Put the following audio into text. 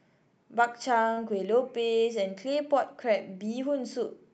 Bak Chang Kueh Lopes and Claypot Crab Bee Hoon Soup